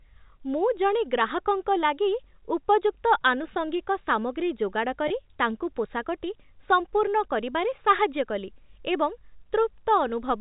ମୁଁ ଜଣେ ଗ୍ରାହକଙ୍କ ଲାଗି ଉପଯୁକ୍ତ ଆନୁଷଙ୍ଗିକ ସାମଗ୍ରୀ ଯୋଗାଡ଼ କରି ତାଙ୍କୁ ପୋଷାକଟି ସମ୍ପୂର୍ଣ୍ଣ କରିବାରେ ସାହାଯ୍ୟ କଲି, ଏବଂ ତୃପ୍ତ ଅନୁଭବ